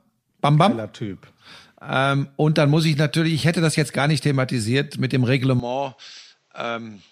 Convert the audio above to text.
Bam Bam. Geiler Typ. Ähm, und dann muss ich natürlich, ich hätte das jetzt gar nicht thematisiert mit dem Reglement, ähm,